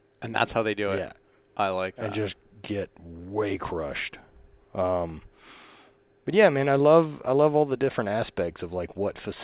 And that's how they do it. Yeah, I like that. And just get way crushed. Um, but yeah, man, I love I love all the different aspects of like what